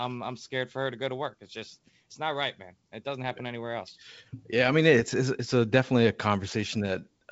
I'm I'm scared for her to go to work. It's just it's not right, man. It doesn't happen anywhere else. Yeah, I mean it's it's, it's a definitely a conversation that